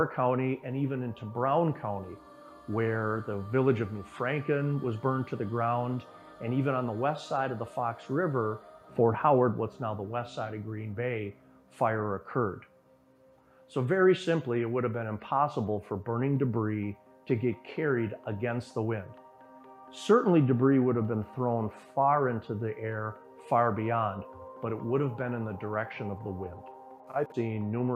County and even into Brown County, where the village of New Franken was burned to the ground. And even on the west side of the Fox River, Fort Howard, what's now the west side of Green Bay, fire occurred. So very simply, it would have been impossible for burning debris to get carried against the wind. Certainly debris would have been thrown far into the air, far beyond, but it would have been in the direction of the wind. I've seen numerous